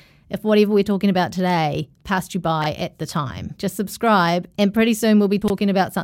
if whatever we're talking about today passed you by at the time. Just subscribe, and pretty soon we'll be talking about